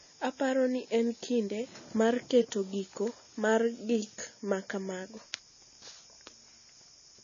“Aparo ni en kinde mar keto giko mar gik ma kamago.”